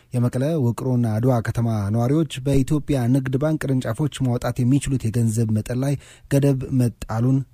የመቀለ ውቅሮና አድዋ ከተማ ነዋሪዎች በኢትዮጵያ ንግድ ባንክ ቅርንጫፎች ማውጣት የሚችሉት የገንዘብ መጠን ላይ ገደብ መጣሉን